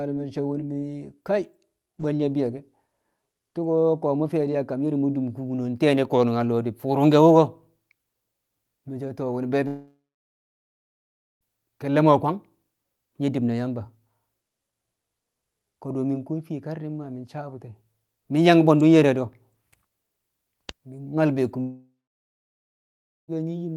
me̱ so̱ wṵ mi̱ kai bwe̱l ye̱ bi̱yo̱ ke̱ ka tṵṵ ko̱ fe̱di̱ a kam ye̱r mu̱ dṵm kubine nte̱e̱ ko̱no̱ a lo̱o̱ di̱ fṵrṵng ke̱ wṵko̱. Mi̱ so̱ to̱ wo̱m be̱bi̱n ke̱lle̱ mo̱ kwang nyi̱ di̱b na Yamba, ko̱dṵ kar mi̱ kuwo fiye di̱ maa mi̱ sabbṵti mi̱ ya̱ng bwe̱ndṵ nye̱r ye̱ do̱, mi̱ nyal bee kumyo mi̱ nyi